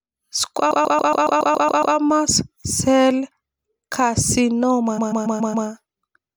Squamous cell carcinoma.